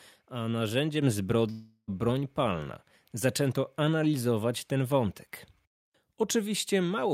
a narzędziem zbrodni broń palna. Zaczęto analizować ten wątek. Oczywiście mało